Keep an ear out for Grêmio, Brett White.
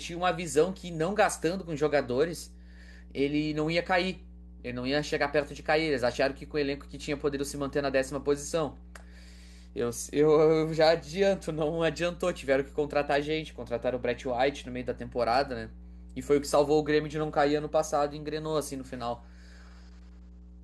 tinha uma visão que não gastando com jogadores, ele não ia cair. Ele não ia chegar perto de cair. Eles acharam que com o elenco que tinha poderiam se manter na décima posição. Eu, eu, eu já adianto, não adiantou. Tiveram que contratar gente, contrataram o Brett White no meio da temporada, né? E foi o que salvou o Grêmio de não cair ano passado e engrenou assim no final.